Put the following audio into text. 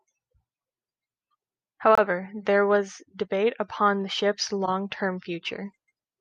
However, there was debate upon the ship's long-term future.